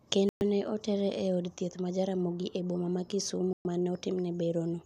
kendo ne otere eod thieth ma Jaramogi eboma ma Kisumo, manotimne berono